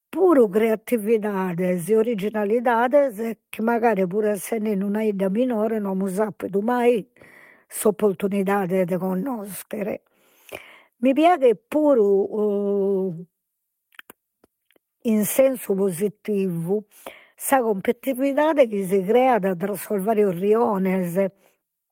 puru creatividades e originalidades chi, puru essende in una 'idda minore, no amus appidu mai s'opportunidade de connoschere, mi piaghet puru in sensu positivu sa chi si creat tra sos varios riones,